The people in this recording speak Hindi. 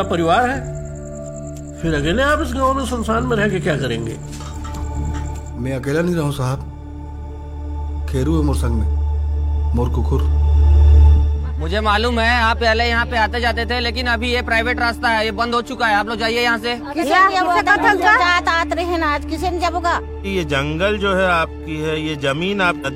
परिवार है फिर अकेले आप इस गांव में संसार में रह के क्या करेंगे मैं अकेला नहीं रहा साहब खेरू है मोर संग में मोर कुकुर मुझे मालूम है आप पहले यहाँ पे आते जाते थे लेकिन अभी ये प्राइवेट रास्ता है ये बंद हो चुका है आप लोग जाइए यहाँ ऐसी आज ये जंगल जो है आपकी है ये जमीन आपकी नदी